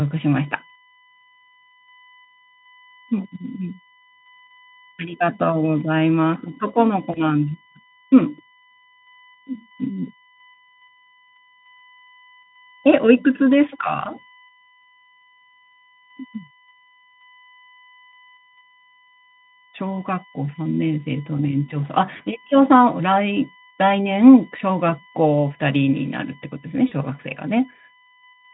学しました。うんうんうんありがとうございます。男の子なんです。うん。うんえ、おいくつですか小学校3年生と年長さん。あ、年長さん、来、来年、小学校2人になるってことですね、小学生がね。